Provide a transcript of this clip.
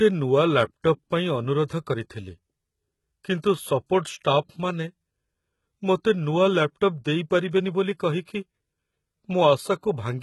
ନୂଆ ଲ୍ୟାପ୍‌ଟପ୍ ପାଇଁ ଅନୁରୋଧ କରିଥିଲି, କିନ୍ତୁ ସପୋର୍ଟ୍ ଷ୍ଟାଫ୍‌ମାନେ ମତେ ନୂଆ ଲ୍ୟାପ୍‌ଟପ୍ ଦେଇପାରିବେନି ବୋଲି କହିକି ମୋ' ଆଶାକୁ